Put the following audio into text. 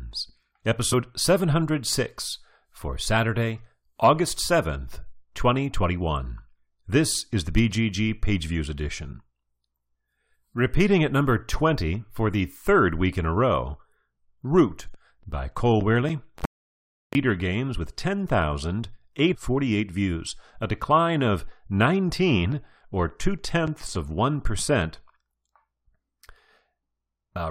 episode 706 for Saturday, August 7th, 2021. This is the BGG Page Views edition. Repeating at number 20 for the third week in a row, Root by Cole Wehrle. Leder games with 10,848 views, a decline of 19 or two tenths of 1% uh,